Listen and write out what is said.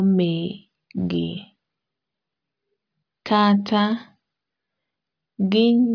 omigi kata